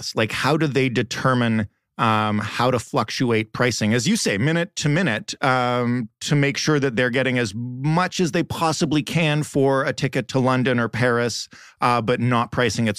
Like, how do they determine um, how to fluctuate pricing, as you say, minute to minute, um, to make sure that they're getting as much as they possibly can for a ticket to London or Paris, uh, but not pricing it